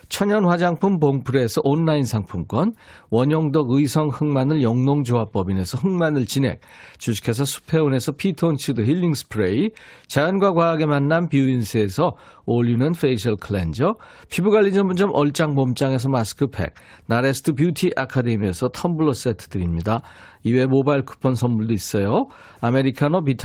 천연 화장품 봉프에서 레 온라인 상품권, 원용덕 의성 흑마늘 영농조합법인에서 흑마늘 진액, 주식회사 수페온에서 피톤치드 힐링 스프레이, 자연과 과학의 만남 뷰인스에서 올리는 페이셜 클렌저, 피부관리 전문점 얼짱 몸짱에서 마스크팩, 나레스트 뷰티 아카데미에서 텀블러 세트 드립니다. 이외 모바일 쿠폰 선물도 있어요. 아메리카노,